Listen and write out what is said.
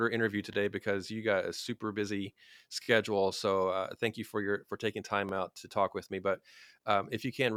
interview today because you got a super busy schedule. So uh, thank you for your for taking time out to talk with me. But um, if you can,